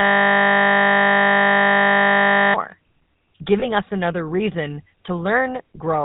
more, giving us another reason to learn, grow,